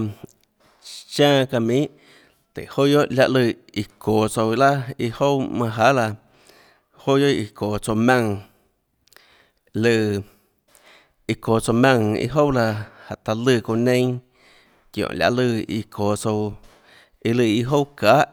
chanà çaã minhà tùhå joà guiohà láhã lùã iã çoå tsouã iâ laà iâ jouà manâ jahà laã joà guiohà iã çoå tsouã jmaùnã lùã iã çoå tsouã jmaùnã iâ jouà laã jánhå taã lùã çounã neinâ çiónhå laê lùã iã çoå tsouã â lùã iâ jouà çahà